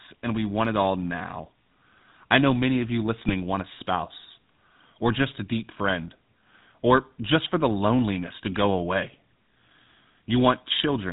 and we want it all now. I know many of you listening want a spouse, or just a deep friend, or just for the loneliness to go away. You want children.